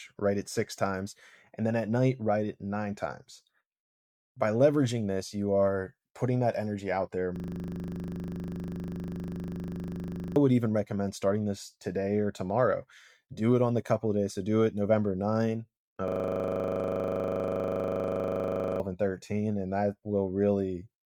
write it six times. And then at night, write it nine times. By leveraging this, you are putting that energy out there would even recommend starting this today or tomorrow. Do it on the couple of days. So do it November 9. Oh, 12, and 13. And that will really